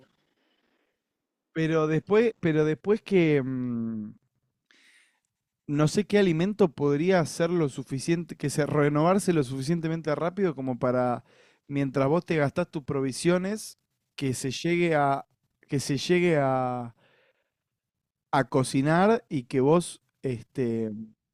Pero después, pero después que, mm, No sé qué alimento podría ser lo suficiente, que se renovarse lo suficientemente rápido como para, mientras vos te gastás tus provisiones, que se llegue a, que se llegue a, a cocinar y que vos, este,